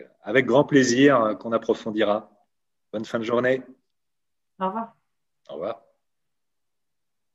avec grand plaisir hein, qu'on approfondira. Bonne fin de journée. Au revoir. Au revoir.